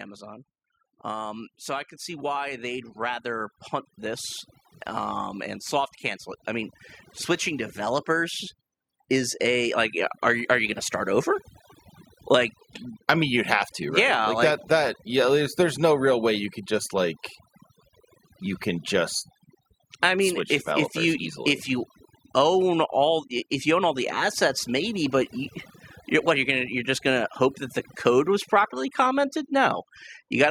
Amazon. Um, so I could see why they'd rather punt this um, and soft cancel it. I mean, switching developers is a like, are are you going to start over? Like, I mean, you'd have to, right? Yeah, like, like that. That yeah. There's there's no real way you could just like, you can just. I mean, if if you easily. if you own all if you own all the assets, maybe, but you. You're, what you're gonna you're just gonna hope that the code was properly commented? No, you got